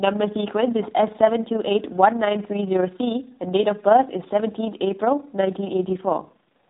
Number Sequence is S seven two eight one nine three zero C and date of birth is seventeenth April nineteen eighty four